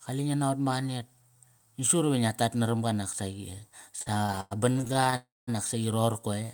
Kale ngia naqot ma qa net. Ngi siqut iva ngia tat narama ga naksaqi eh? Sa ban-ga nak saqi roqorko, ei